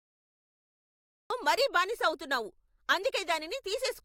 మరీ బానిస అవుతున్నావు, అందుకే దానిని